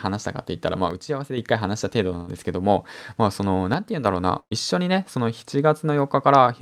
話したかって言ったら、まあ、打ち合わせで一回話した程度なんですけども、まあ、その、なんて言うんだろうな、一緒にね、その7月の4日からヒ